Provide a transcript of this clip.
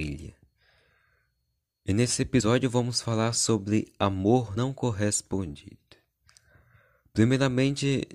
E nesse episódio vamos falar sobre amor não correspondido. Primeiramente,